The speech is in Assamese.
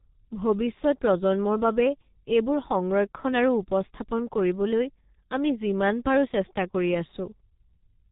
ভৱিষ্যত প্ৰজন্মৰ বাবে এইবোৰ সংৰক্ষণ আৰু উপস্থাপন কৰিবলৈ আমি যিমান পাৰো চেষ্টা কৰি আছোঁ।